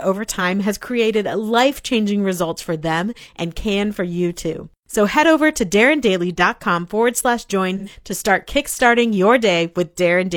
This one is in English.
over time has created life changing results for them and can for you too. So head over to darrendaily.com forward slash join to start kickstarting your day with Darren